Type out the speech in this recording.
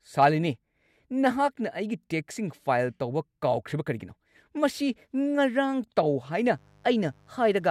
ꯁꯥꯂꯤꯅꯤ, ꯅꯍꯥꯛꯅ ꯑꯩꯒꯤ ꯇꯦꯛꯁꯁꯤꯡ ꯐꯥꯏꯜ ꯇꯧꯕ ꯀꯥꯎꯈ꯭ꯔꯤꯕ ꯀꯔꯤꯒꯤꯅꯣ? ꯃꯁꯤ ꯉꯔꯥꯡ ꯇꯧ ꯍꯥꯏꯅ ꯑꯩꯅ ꯍꯥꯏꯔꯒ꯫